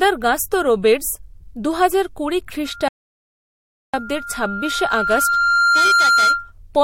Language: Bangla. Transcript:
গাস্তঁ রোবের্জ দুহাজার কুড়ি খ্রিষ্টাব্দের ছাব্বিশে আগস্ট কলকাতায়